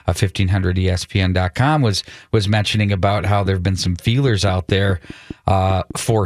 1500ESPN.com uh, was was mentioning about how there have been some feelers out there uh, for